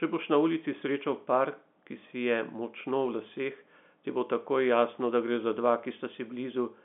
Če boš na ulici srečal par, ki si je močno v laseh, ti bo takoj jasno, da gre za dva, ki sta si blizu,